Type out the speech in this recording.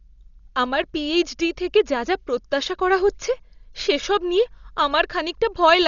আমার পিএইচডি থেকে যা যা প্রত্যাশা করা হচ্ছে সেসব নিয়ে আমার খানিকটা ভয়